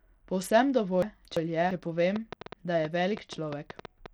Povsem dovolj je, če povem, da je velik človek.